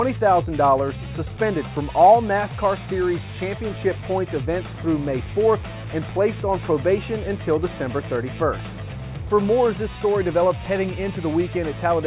$20,000, suspended from all NASCAR Series championship points events through May 4th, and placed on probation until December 31st. For more as this story develops heading into the weekend at Talladega